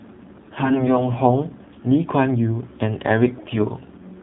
Han Yong Hong Lee Kuan Yew and Eric Teo